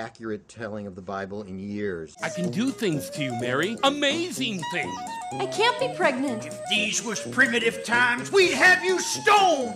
accurate telling of the Bible in years. I can do things to you, Mary. Amazing things. I can't be pregnant. If these was primitive times, we'd have you stoned.